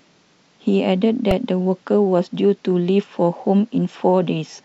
he added that the worker was due to leave for home in four days